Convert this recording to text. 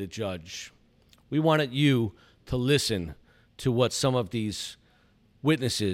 the judge. We wanted you to listen to what some of these witnesses,